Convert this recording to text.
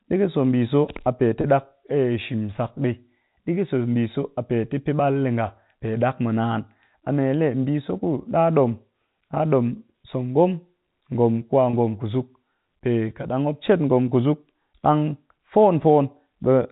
ɗi ƙɨ so mbii so a pe tɨ ɗak eee shimsak ɗii, ɗi ƙɨ so mbii so a pe tɨ pɨ ɓal ɗii nga pe ɗak mɨ naan, a mee lee mbii so ku ɗa ɗom ɗa ɗom so ngom ngom ku a ngom kusuk, pe kat ɗang mop cet ngom kusuk ɗang fon fon ɓe